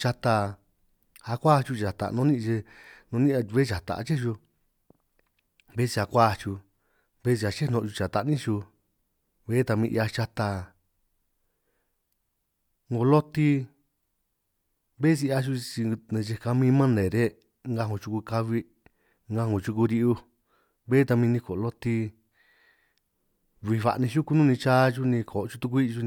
chata akuaj xuj chata' nun niín' si niín bé chata' aché xuj, bé si akuaj xuj bé si aché no' xuj cha taní xuj bé ta min´hiaj chata, 'ngo loti bé si 'hiaj xuj si nej chej kamin man nne re' ngaj 'ngo chuko kahui' ngaj 'ngo chuku ri'hiuj, bé ta min niko loti bij ba'ninj yuku nun ni cha xuj ni koo' chuj tukwi' xuj